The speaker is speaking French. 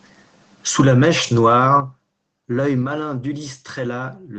Sous la mèche noire, l'œil malin d'Ulysse Trélat le